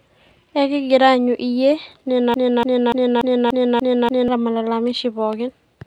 ekigira aanyu iyie nena iyata malalamishi pooki